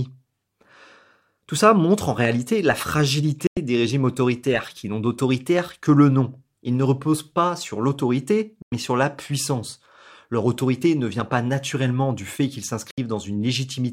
Tout ça montre en réalité la fragilité des régimes autoritaires, qui n'ont d'autoritaire que le nom. Ils ne reposent pas sur l'autorité, mais sur la puissance. Leur autorité ne vient pas naturellement du fait qu'ils s'inscrivent dans une légitimité